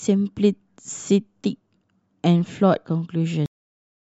simplistic and flawed conclusion